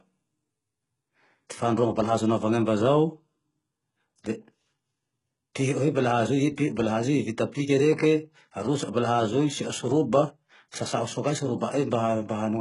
Ty fandrahoa balahazo naho vanemba zao le, tihy hoe balahazo i, i piky balahazo i, i vita piky reke arotsaky balahazo iny. Asia soroba, sasay soa ka soroba e mba hanoho